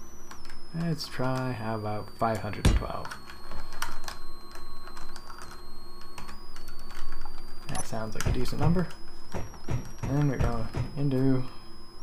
Let's try, how about 512? That sounds like a decent number and we go into